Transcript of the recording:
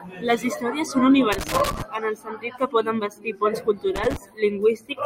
Les històries són universals, en el sentit que poden bastir ponts culturals, lingüístics